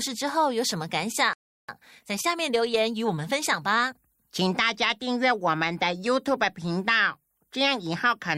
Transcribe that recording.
事之后有什么感想？在下面留言与我们分享吧。请大家订阅我们的 YouTube 频道，这样以后可